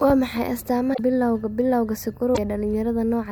Waa maxay astaamaha Bilawga Bilawga sokorowga ee dhalinyarada, nooca